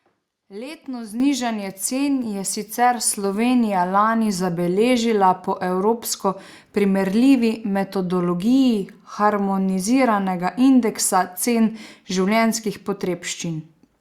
Letno znižanje cen je sicer Slovenija lani zabeležila po evropsko primerljivi metodologiji harmoniziranega indeksa cen življenjskih potrebščin.